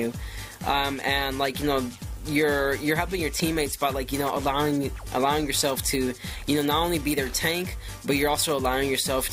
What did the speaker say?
you, um, and like you know you're you're helping your teammates by like you know allowing allowing yourself to you know not only be their tank but you're also allowing yourself